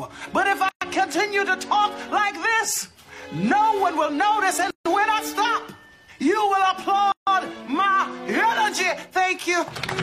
but if I continue to talk like this, no one will notice. And when I stop, you will applaud my energy. Thank you.